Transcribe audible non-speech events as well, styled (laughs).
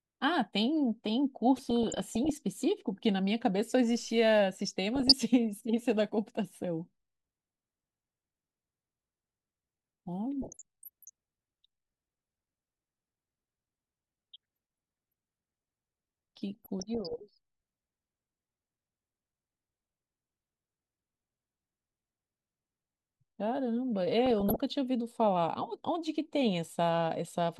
Ah, tem, tem curso assim específico? Porque na minha cabeça só existia sistemas e (laughs) ci- ciência da computação. Olha, que curioso. Caramba, é, eu nunca tinha ouvido falar. Aon- Onde que tem essa, essa